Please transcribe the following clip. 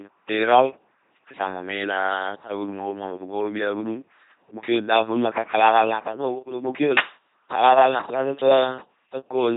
erol pezo ami nugh oobi aghudum, okpoki odi kar kar olo aral zina pa ana oghol kedio okpoki olo aar olo ana tafue ako olo.